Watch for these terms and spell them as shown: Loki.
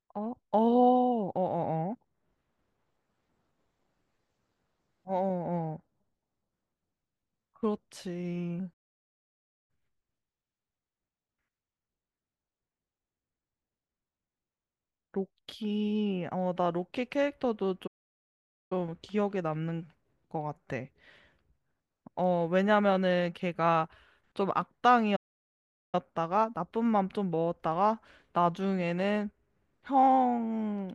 어, 어, 어, 어, 어, 어, 어, 어. 그렇지. 로키, 어, 나 로키 캐릭터도 좀 기억에 남는 것 같아. 어, 왜냐면은 걔가 좀 악당이었다가, 나쁜 맘 좀 먹었다가, 나중에는 형,